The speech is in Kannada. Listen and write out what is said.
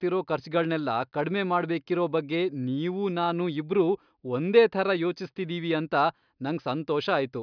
ಆಗ್ತಿರೋ ಖರ್ಚ್ಗಳ್ನೆಲ್ಲ ಕಡ್ಮೆ ಮಾಡ್ಬೇಕಿರೋ ಬಗ್ಗೆ ನೀವೂ ನಾನೂ ಇಬ್ರೂ ಒಂದೇ ಥರ ಯೋಚಿಸ್ತಿದೀವಿ ಅಂತ ನಂಗ್ ಸಂತೋಷ ಆಯ್ತು.